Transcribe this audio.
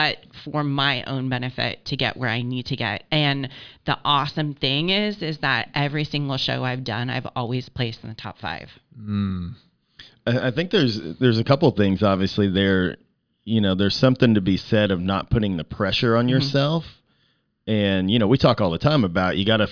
but for my own benefit to get where I need to get. And the awesome thing is, is that every single show I've done, I've always placed in the top five. Mm. I think there's there's a couple things obviously there you know, there's something to be said of not putting the pressure on mm-hmm. yourself. And, you know, we talk all the time about you got to